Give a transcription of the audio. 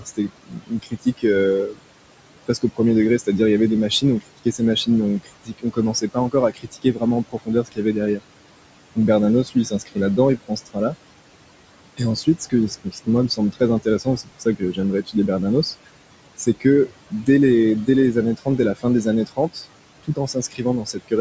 c'était une critique presque au premier degré, c'est-à-dire il y avait des machines, on critiquait ces machines, mais on critique, on commençait pas encore à critiquer vraiment en profondeur ce qu'il y avait derrière. Donc Bernanos, lui, s'inscrit là-dedans, il prend ce train-là. Et ensuite, ce, que, qui, moi me semble très intéressant, c'est pour ça que j'aimerais étudier Bernanos, c'est que dès les, dès les années 30, dès la fin des années 30, tout en s'inscrivant dans cette querelle